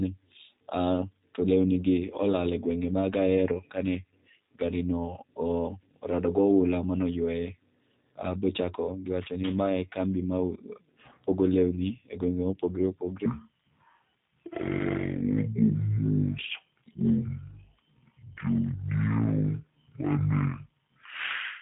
to lewno gi olal e gwenge mag Ahero kane garini orado gi oula mane oyweye. Abo chako gi wachoni ma e kambi ma ogol lewni e gwenge ma opogore opogore, aah, wago mos kuom jonyiewo mane